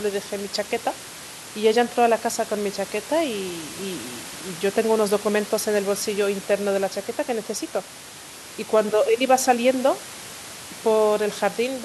le dejé mi chaqueta. Y ella entró a la casa con mi chaqueta y, y- y yo tengo unos documentos en el bolsillo interno de la chaqueta que necesito. Y cuando él iba saliendo por el jardín